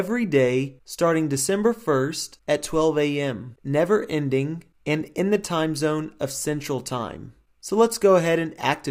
every day starting December 1st at 12 a.m., never ending, and in the time zone of Central Time. So let's go ahead and activate